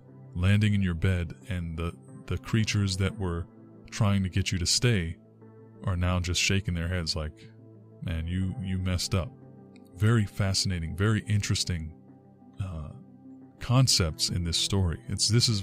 landing in your bed, and the, the creatures that were trying to get you to stay are now just shaking their heads like, man, you, you messed up. Very fascinating, very interesting uh, concepts in this story. It's, this is